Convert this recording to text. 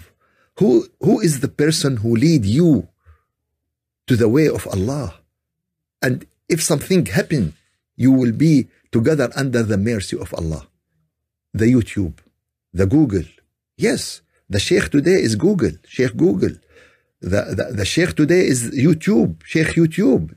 Who, who is the person who lead you to the way of Allah? And if something happen, you will be together under the mercy of Allah. The YouTube, the Google. Yes, the Sheikh today is Google, Sheikh Google. The, the, the Sheikh today is YouTube, Sheikh YouTube.